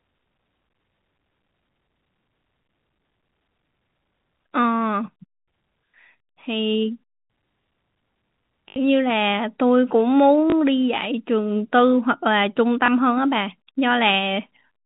Ờ, thì kiểu như là tôi cũng muốn đi dạy trường tư hoặc là trung tâm hơn á bà. Do là